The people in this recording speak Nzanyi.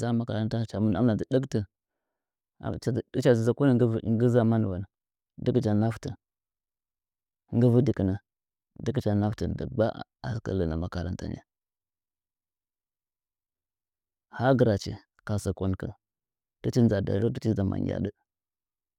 dzɨ a makarantana ma dzɨ ɗokdɨh acha dzɨ zɚkonɚ nggɨ za ma nuwo nɚɚɚɚ dɨ gɨcha naftɨnnggɨ vɨdikinɚ dɨgɨcha naftin a sɨkɚ lɚnɚ makarantani ha gɨrachi ka zɚkoni to tɨchi nza dɚrɚ tɨchi nza magyaɗɚ